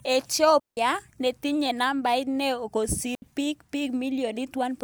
Ethiopia, netinye nabait ne o kosir pik ,pik millionit